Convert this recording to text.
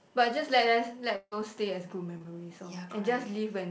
but just let them let those stay as good memories lor and just leave when